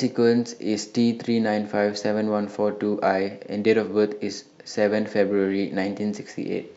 sequence IS T three nine five seven one four two I and Date of birth IS seven February nineteen sixty eight